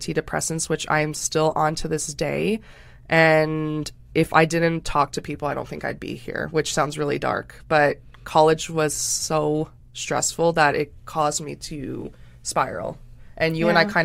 antidepressants, which I am still on to this day. And if I didn't talk to people, I don't think I'd be here, which sounds really dark. But college was so stressful that it caused me to spiral. And you yeah. and I kind